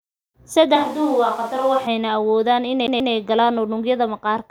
Saddexduba waa khatar waxayna awoodaan inay galaan unugyada maqaarka.